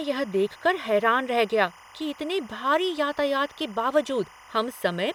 यह देखकर हैरान रह गया कि इतने भारी यातायात के बावजूद हम समय